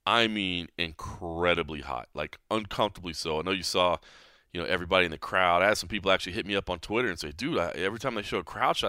I mean, incredibly hot, like uncomfortably so. I know you saw, you know, everybody in the crowd. I had some people actually hit me up on Twitter and say, "Dude, I, every time they show a crowd shot,